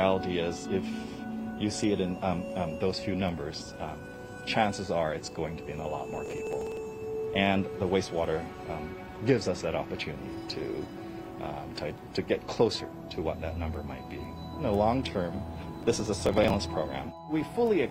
reality is, if you see it in um, um, those few numbers, um, chances are it's going to be in a lot more people. And the wastewater um, gives us that opportunity to um, to, to get closer to what that number might be. In the long term, this is a surveillance program. We fully